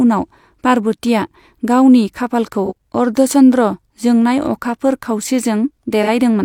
उनाव, पार्वतीआ गावनि खाफालखौ अर्धचन्द्र, जोंनाय अखाफोर खावसेजों देलायदोंमोन।